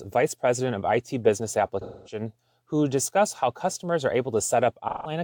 Vice President of IT Business Application, who discuss how customers are able to set up online